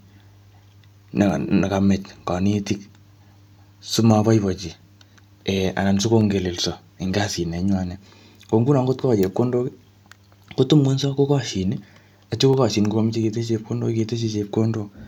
neka-nekamach kanetik, simaboiboichi um sikongelelso eng kasit nenywanet. Ko nguno ngotko chepkondok, kotubungenyso kokoshin, atyam kokoshin ngokameche ketes chepkondok, keteshi chepkondok.